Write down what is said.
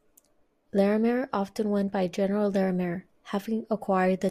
Larimer often went by "General Larimer", having acquired the